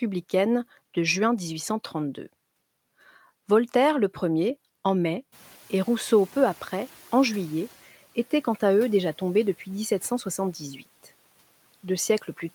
républicaine de juin 1832. Voltaire le premier, en mai, et Rousseau peu après, en juillet, étaient quant à eux déjà tombés depuis 1778. Deux siècles plus